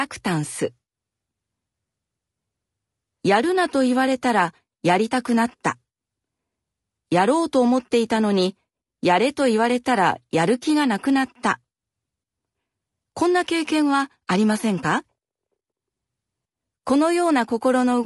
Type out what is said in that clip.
アクタンス。やるなと言われたらやりたくなった。やろうと思っていたのに、やれと言われたらやる気がなくなった。こんな経験はありませんかこのような心の